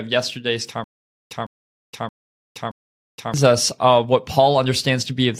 of yesterday's us of what Paul understands to be at